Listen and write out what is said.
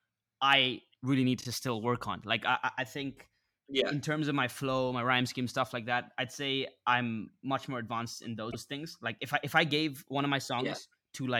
I really need to still work on. Like I, I think yeah. in terms of my flow, my rhyme scheme, stuff like that, I'd say I'm much more advanced in those things. Like if I if I gave one of my songs yeah. to